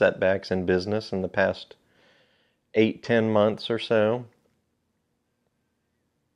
setbacks in business in the past eight, ten months or so.